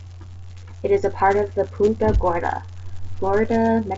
It is part of the Punta Gorda, Florida